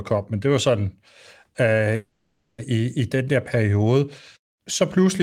kom, men det var sådan øh, i, i den der periode, så pludselig